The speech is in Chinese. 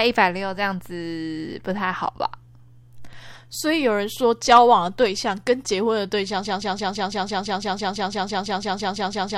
一百六这样子不太好吧？所以有人说，交往的对象跟结婚的对象